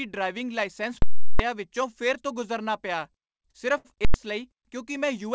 Driving licence ਪ੍ਰਕਿਰਿਆ ਵਿੱਚੋਂ ਫਿਰ ਤੋਂ ਗੁਜ਼ਰਨਾ ਪਿਆ ਸਿਰਫ਼ ਇਸ ਲਈ ਕਿਉਂਕਿ ਮੈਂ ਯੂ.ਐੱਸ.